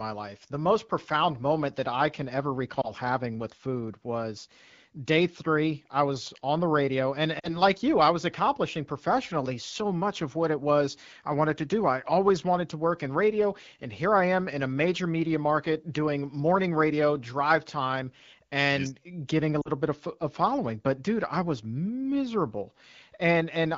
my life. The most profound moment that I can ever recall having with food was day 3. I was on the radio and and like you, I was accomplishing professionally so much of what it was I wanted to do. I always wanted to work in radio and here I am in a major media market doing morning radio drive time and getting a little bit of, a following. But dude, I was miserable, and and